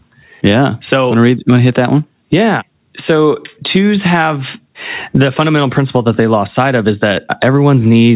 Yeah. So, want to Want to hit that one? Yeah. So twos have the fundamental principle that they lost sight of is that everyone's needs